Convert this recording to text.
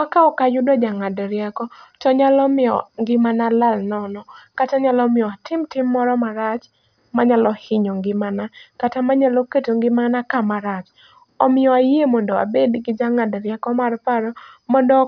ka ok ayudo jangád rieko, to nyalo miyo ngimana lal nono, kata nyalo miyo atim tim moro marach manyalo hinyo ngimana, kata manyalo keto ngimana kama rach. Omiyo ayie mondo abed gi jangád rieko mar paro, mondo